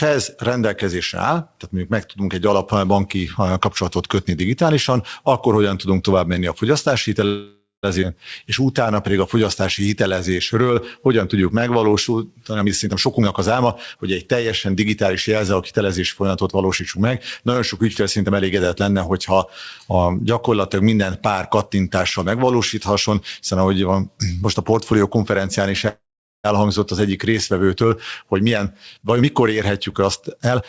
ez rendelkezésre áll, tehát mondjuk meg tudunk egy alapbanki kapcsolatot kötni digitálisan, akkor hogyan tudunk tovább menni a fogyasztási hitelezés terén, és utána pedig a fogyasztási hitelezésről hogyan tudjuk megvalósítani, ami szerintem sokunknak az álma, hogy egy teljesen digitális jelző a hitelezés folyamatot valósítsunk meg. Nagyon sok ügyfél szerintem elégedett lenne, hogyha a gyakorlatilag minden pár kattintással megvalósíthasson, hiszen ahogy van, most a portfólió konferencián is elhangzott, elhangzott az egyik részvevőtől, hogy milyen, vajon mikor érhetjük azt el,